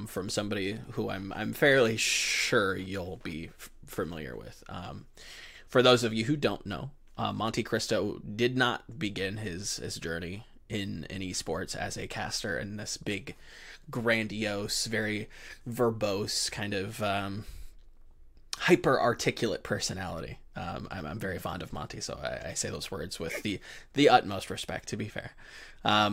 from somebody who I'm I'm fairly sure you'll be f- familiar with. Um, for those of you who don't know, uh, Monte Cristo did not begin his his journey in in esports as a caster in this big, grandiose, very verbose kind of. Um, hyper articulate personality. Um, I'm, I'm, very fond of Monty, so I, I, say those words with the, the utmost respect, to be fair. Um,